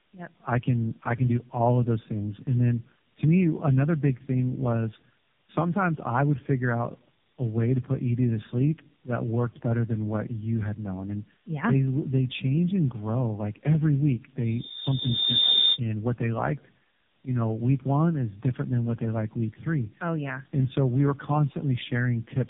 Yep. I can I can do all of those things. And then to me, another big thing was sometimes I would figure out a way to put Edie to sleep that worked better than what you had known and yeah. they they change and grow like every week they something's different and what they liked you know week 1 is different than what they like week 3 oh yeah and so we were constantly sharing tips